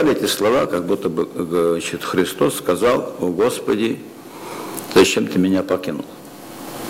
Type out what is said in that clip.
эти слова, как будто бы э, значит, Христос сказал, «О Господи, зачем ты меня покинул?»